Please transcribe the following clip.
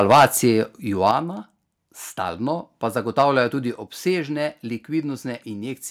devalvaciji juana, stalno pa zagotavljajo tudi obsežne likvidnostne injekcije